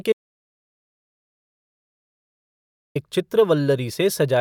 के एक चित्रवल्लरी से सजाया